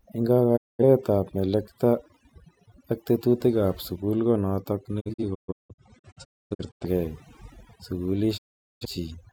Ako kakoitoiet ab melekto ak tetutik ab sukul ko notok ne kikon siko sirta kei sukulishi chii